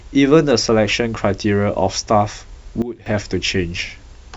even the selection criteria of staff would have to change